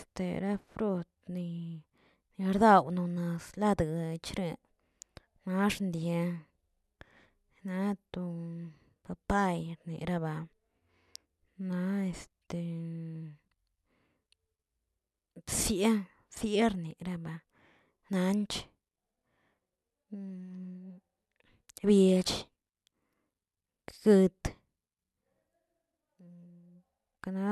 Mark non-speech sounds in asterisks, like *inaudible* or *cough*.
este re frut niardaw nonas ladedeychreꞌ, nax̱ ndieꞌ naꞌ to papay neraba, naꞌ este bsia bsiarneramba nanch, *hesitation* biech tgutə